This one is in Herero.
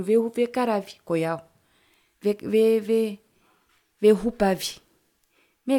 ve ve vekaravi koyao veve vehupavi mehee